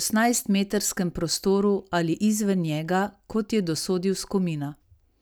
šestnajstmetrskem prostoru ali izven njega, kot je dosodil Skomina.